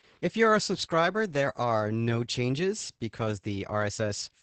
If you're a subscriber, there are no changes because the RSS